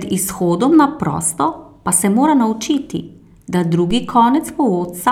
izhodom na prosto pa se mora naučiti, da drugi konec povodca